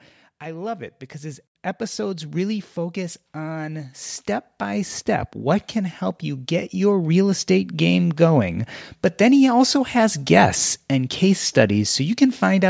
I love it because his episodes really focus on step by step what can help you get your real estate game going. But then he also has guests and case studies so you can find